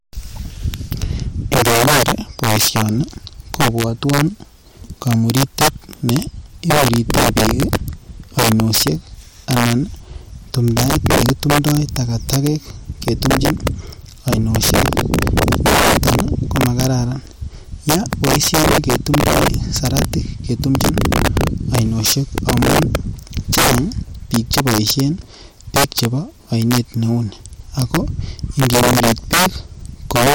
Indoger boisioni kobwotwon komuritet ne imurute biik oinoshek anan tumtaet nekitumdo takatakek ketumchin oinoshek ne noton ko makararan yaa boisioni ketumdo siratik ketumchin oinoshek amun Chang biik che boishen beek chebo oinet neuni ago ngimurit beek kouni